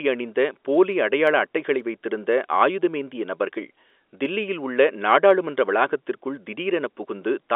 அணிந்த, போலி அடையாள அட்டைகளை வைத்திருந்த, ஆயுதமேந்திய நபர்கள் தில்லியில் உள்ள நாடாளுமன்ற வளாகத்திற்குள் திடீரெனப் புகுந்து